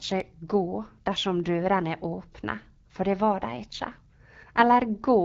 ikke 'gå dersom dørene er åpne', for det var de ikke. Eller 'gå